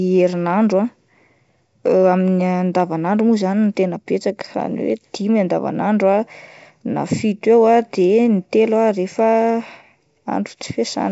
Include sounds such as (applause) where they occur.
herinandro ah (hesitation) amin'ny andavan'andro mo zany no tena betsaka izany hoe dimy andavan'andro na fito eo ah, de ny telo ah rehefa andro tsy fiasana